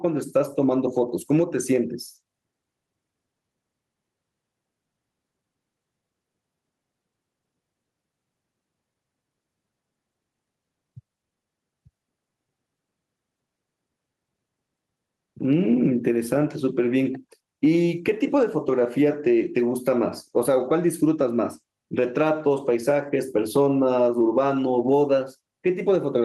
cuando estás tomando fotos? ¿Cómo te sientes? Mm, interesante, súper bien. ¿Y qué tipo de fotografía te, te gusta más? O sea, ¿cuál disfrutas más? ¿Retratos, paisajes, personas, urbano, bodas? ¿Qué tipo de fotografía